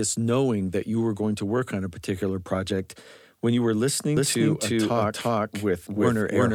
this knowing that you were going to work on a particular project when you were listening to a talk with Werner